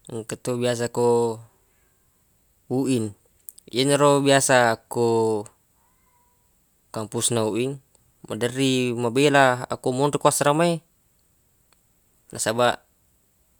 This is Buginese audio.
engka to biasa ko uin yero biasa ko kampus na uin maderri mabela akko monro ko assarama e nasabaq